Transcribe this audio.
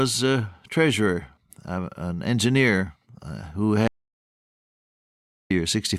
was a treasurer, uh, an engineer uh, who had or 65